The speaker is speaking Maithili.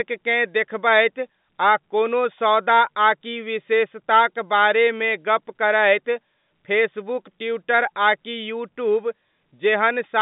पार्ककेँ देखबैत आ कोनो सौदा आकि विशेषताक बारेमे गप्प करैत फेसबुक, ट्विटर आकि यूट्यूब जेहन